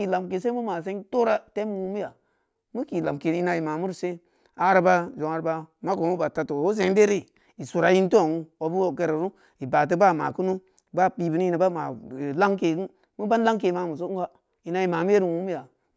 lamkese meu ma seng torah tem wuumeya meu ki lamke ina i ma merise ariba makou meu bata tooh seng deri i sura in teu ong abu wagkere ru i ba teu ba ma kunu ba pi bini ini ba ma langke geu meu ban lanke ma be song ga ina i ma meu yeri nwuumiya